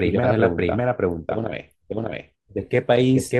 Y le voy a hacer la primera pregunta. De una vez. ¿De qué